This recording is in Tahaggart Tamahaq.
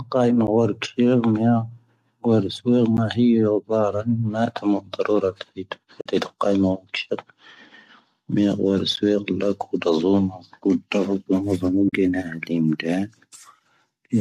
ⵔⵓⵇⵇⴰⵏⵉ ⵀⴻⵔⴻⵜ ⵡⴰⵔⴻⵙ ⵀⴻⵏⵏⵉⵢⴰⵀⵉ ⵡⴰⵣⴰⵔⴰⵏ ⵎⴰⵜⴻⵀⵉ ⵎⴰⵜⵜⵓⵔⴰⵜⵉⵀⵉ ⴼⵓⵜⵓⵇⵇⴰⵎⴰⵏ ⵎⴻⵏ ⵡⴰⵔⵙⵓⵀⵉⵇ ⵎⴻⵔⴻⴽⵙⵀⴰⵉⴷⴰⵜⵉ ⵢⴻⵙⵙoⵎⵎ ⵡⴰⵇⴻⵔⴰⴽ ⴽⴰⵎⴰⵏ ⴷoⵏ ⵜⴰⵀⵉⵢⴻⵙⵙo ⵏⴰⴽⵓⵓⵜ ⵡⴰⵇⵇⴰⵎⴻⵔⵉⵙⵀo